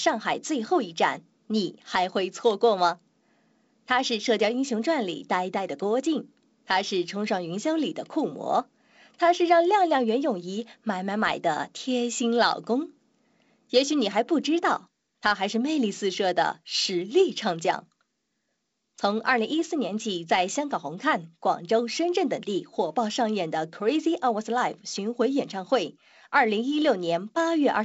上海最后一站，你还会错过吗？他是《射雕英雄传》里呆呆的郭靖，他是《冲上云霄》里的酷魔，他是让亮亮袁咏仪买买买的贴心老公。也许你还不知道，他还是魅力四射的实力唱将。从二零一四年起，在香港、红磡、广州、深圳等地火爆上演的《Crazy Hours Live》巡回演唱会，二零一六年八月二